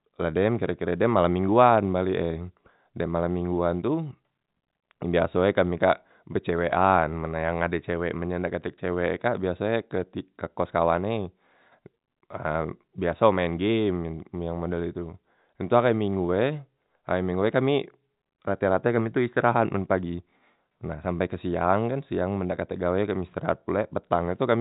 la dem kire- kire dem malam mingguan balek e, dem malam mingguan tu biaso e kami kak be cewek an men yang ade cewek men yang dak katek cewek kak biaso e ke ti ke kos kawan e, ha biaso main game ma main yang model itu. Dem tu ahai minggu e ahai minggu e kami rate- rate kami tu istirahat men pagi, nah sampai ke siang kan siang kan men dak katek gawek istirahat pulek petangnye tu kami